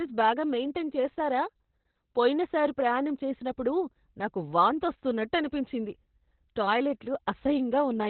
బాగా మెయింటెయిన్ చేస్తారా? పోయినసారి ప్రయాణం చేసినప్పుడు నాకు వాంతి వస్తున్నట్టు అనిపించింది. టాయిలెట్లు అసహ్యంగా ఉన్నాయి.